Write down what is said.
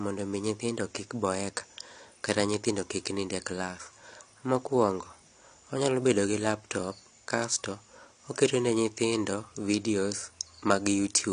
mondo omi nyithindo kikboeka, kata nyithindo kik nind e klas. Mokwongo, onyalo bedo gi [cslaptop kasto oketo ne nyithindo videos mag youtube